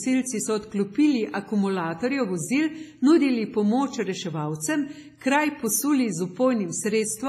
gasilci so odklopili akumulatorja vozil, nudili pomoč reševalcem, kraj posuli z vpojnim sredstvom